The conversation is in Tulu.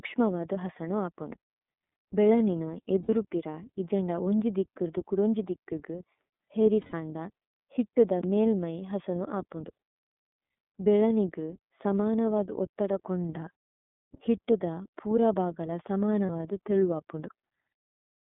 സുക്ശ്മവദു ഹസനു അപുനു। ഭേല നിനു ഏദുരുപിര ഇജന്ദ ഓന്ജി ദിക്കിരുദു കുദോന്ജി ദിക്കിഗു, ഹേരിസന്ദ ഹിത്തുദ മേല്മൈ ഹസനു അപുനു। ഭേല നിഗു സമനവദു ഓത്ഥദ കോന്ദ, ഹിത്തുദ പുര ബഗല സമനവദു തേലുവപുനു।